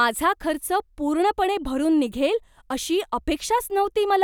माझा खर्च पूर्णपणे भरून निघेल अशी अपेक्षाच नव्हती मला!